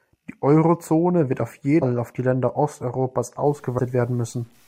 Die Eurozone wird auf jeden Fall auf die Länder Osteuropas ausgeweitet werden müssen.